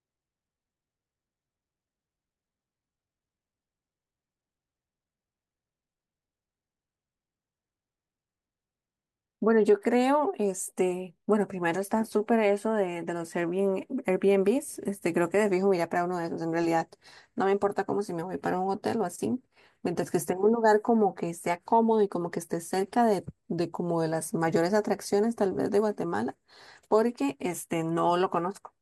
Bueno, yo creo, este, bueno, primero está súper eso de, de los Airbnb, Airbnbs, este, creo que de fijo me iría para uno de esos en realidad. No me importa como si me voy para un hotel o así, mientras que esté en un lugar como que sea cómodo y como que esté cerca de, de como de las mayores atracciones tal vez de Guatemala, porque este, no lo conozco,